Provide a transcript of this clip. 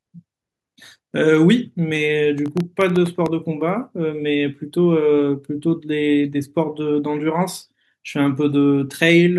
Euh, oui, mais euh, du coup, pas de sport de combat, euh, mais plutôt, euh, plutôt des, des sports de- d'endurance. Je fais un peu de trail,